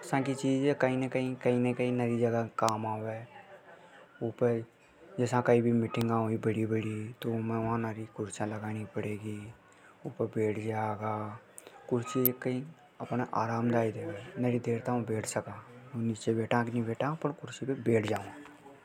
आसी चीज है जो कि कई ने कई काम आवे। उपे जसा कई ने कई मीटिंगा होई बड़ी बड़ी तो वा नरी कुर्सियां लगाणो पड़े उपे बैठ जावे। ये आपणे आरामदायी रेवे तो नरी देर तक बेठ सका।